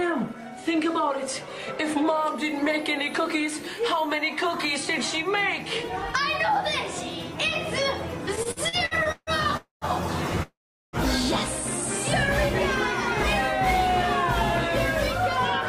Mom didn't make any cookies. How many cookies did she make? I know this! It's zero! Yes! Here we go!